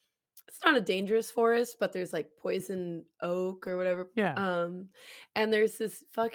it's not a dangerous forest but there's like poison oak or whatever yeah um and there's this fucking